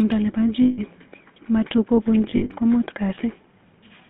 tumndo nebo Jimmie matukobunchi komut kasit.